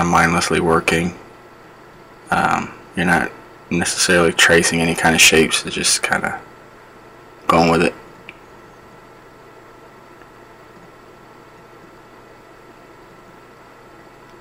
of mindlessly working. Um, you're not necessarily tracing any kind of shapes. It's just kind of going with it.